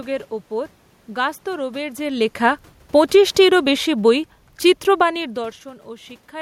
ওপর গাস্তঁ রোবের্জের লেখা পঁচিশটিরও বেশি বই চিত্রবাণীর দর্শন ও শিক্ষার